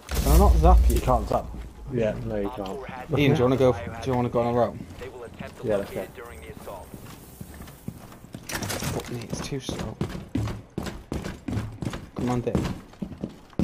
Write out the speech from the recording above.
Can I not zap you? You can't zap. Yeah, no you can't. Ian, do you want to go, do you want to go on a row? Yeah, that's it. It's too slow. Come on, Dick.